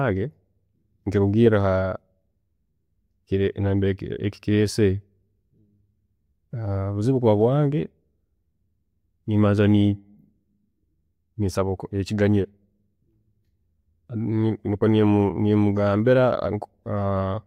wange, nikirugiirra aha naberere ekikiresere, obuzibu obu burikuba bwange, nimbaanza ninsaba ekiganyiro nikwe nimugambira